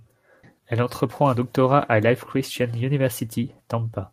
elle entreprend un doctorat à Life Christian University, Tampa.